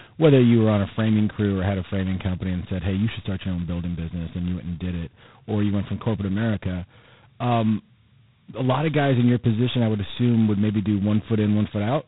Whether you were on a framing crew or had a framing company and said, "Hey, you should start your own building business," and you went and did it, or you went from corporate America. Um, a lot of guys in your position, I would assume, would maybe do one foot in, one foot out,